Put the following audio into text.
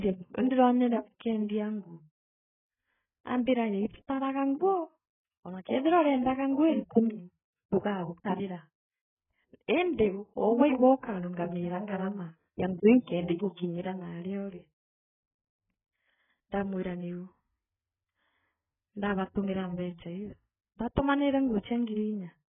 indirunere bukienda nguu, ambira ii itutaraga nguu ona keethira urienda nguu ikumi tugagutarira. Indi u ugwe igwe ukarungamira ngarama ya nguo iu kenda igukinyira naaria uri, ndaamwira niu ndabatumira mbecha iu ndatu manire nguu chia ngiri inya,